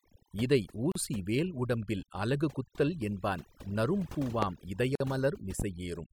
இதைஊசி வேல்உடம்பில் அலகுகுத்தல் என்பான் நறும்பூவாம் இதயமலர் மிசையேறும்